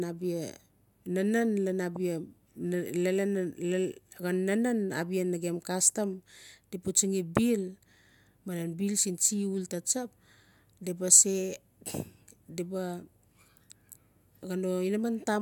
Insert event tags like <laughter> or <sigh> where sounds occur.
abia nanan <hesitation> xan nanan abia nage castmam gem pustingi sin bill malen bill sin tsi uul taa tsap di ba se <noise> di ga